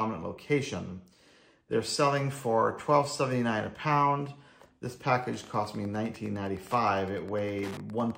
prominent location. They're selling for $12.79 a pound. This package cost me $19.95. It weighed